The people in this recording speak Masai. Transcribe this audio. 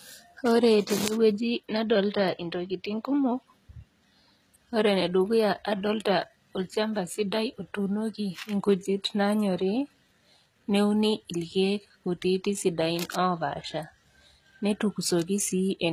Ore tene wueji nadolita intokitin kumok, ore ene dukuya adolita olchamba sidai otuunoki inkujit naanyorii neuni ilkeek kutiiti sidain opaasha netukusoki sii